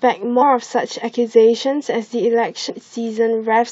more of such accusations as the election season revs